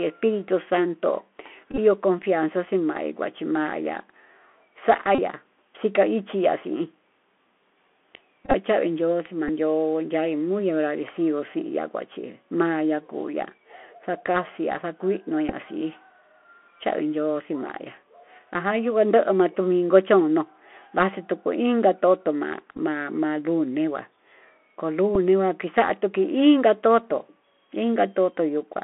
espiritu santó hi yo'ó confianza xiamaí kuachimaí, ya'a xaya'á ngaichi ya'á xhín ñaxa'e yo'ó mayoo muy agradecida yo'ó xiyaá huachí, maya kuya xakaxia xakuí nona xíí chan yo'ó ximayá, aján nukua yo'ó makun ninko chono'ó vaxii kuku inka toko ma'a maluni nguá kolun ndikan kixa'a tuu ki inká toto inka toto yuu kuá